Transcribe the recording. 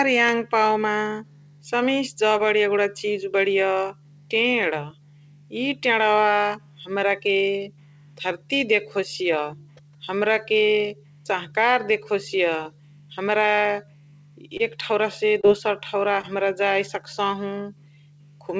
यङ्पावा मा सबिसे जबड बरिय टेण । इ टेणवा हमरा क घर्ती देखोसिय हमरा क चहकार देखोसिय हमरा एक ठौरा से दोसर ठौरा हमरा जइ सकसहु, घुमे